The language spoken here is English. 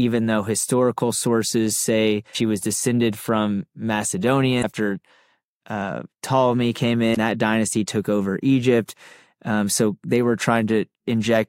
even though historical sources say she was descended from Macedonians after uh, Ptolemy came in that dynasty took over Egypt. Um, so they were trying to inject